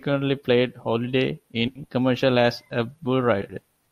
played Holiday Inn commercial as a bull rider.